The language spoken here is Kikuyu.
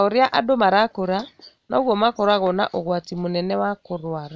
ũrĩa andũ marakũra, noguo makoragwo na ũgwati mũnene wa kũrũara.